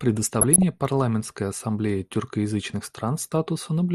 Предоставление Парламентской ассамблее тюркоязычных стран статуса